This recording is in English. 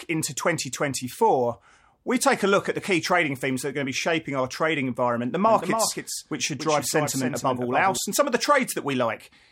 into 2024, we take a look at the key trading themes that are going to be shaping our trading environment, the markets which should drive sentiment above all else, and some of the trades that we like.